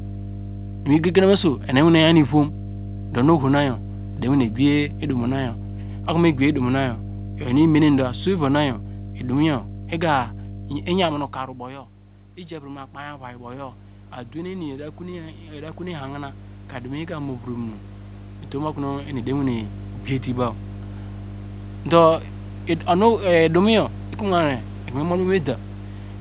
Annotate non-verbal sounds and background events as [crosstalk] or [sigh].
Miwin igriri gen nam oso enu eyan ivom do onu ohona yor edewene gbiye idumo na yor okonu me gbeyie idumo na yor iyor inu nu imemen du asu eva na yor idumoyor iga yan mu no ukar ubowyor ija vri ma akpei avai ubow yor adewe nu eni edeta kon ihahina ka idumo yor iga muvri utum okuno eni edewene gbiyetiba do [hesitation] idumo